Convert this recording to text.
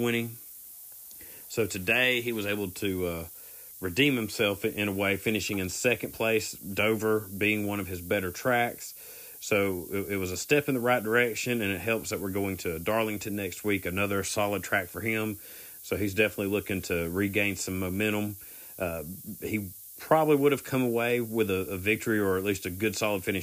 20. So today he was able to uh, redeem himself in a way, finishing in second place, Dover being one of his better tracks. So it, it, was a step in the right direction, and it helps that we're going to Darlington next week, another solid track for him. So he's definitely looking to regain some momentum. Uh, he probably would have come away with a, a, victory or at least a good solid finish